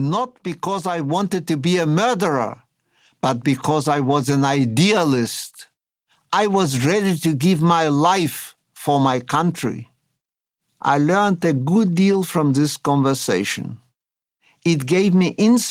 not because I wanted to be a murderer, but because I was an idealist. I was ready to give my life for my country. I learned a good deal from this conversation. It gave me